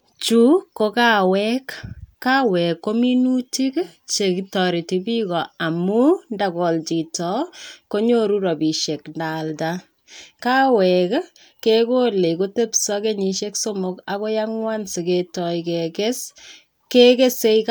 Chuu ko kawek kawek ko minutik chekitoretipiko amun itakol chito konyoru rabishe itaalda, kawek kekole kotepso kenyishek somok akoi angwan siketoi kekes kekese